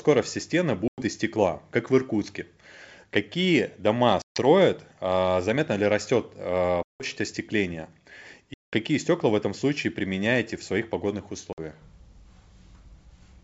скоро все стены будут из стекла, как в Иркутске. Какие дома строят? Заметно ли растет площадь остекления? какие стекла в этом случае применяете в своих погодных условиях?